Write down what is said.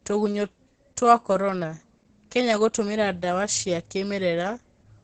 tũgunyũtwa Korona. Kenya gũtũmĩra dawa cia kĩmerera